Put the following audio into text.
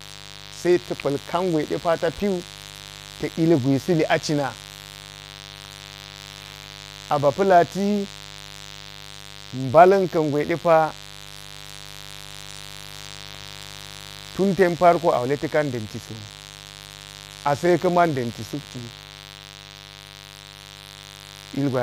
Sai tapal kangwe tapiwu ta ilgwi si li acina a bapalati balankan wedepa tuntem parko a wule ta kan dantiso ase kaman danti sukti ilgwe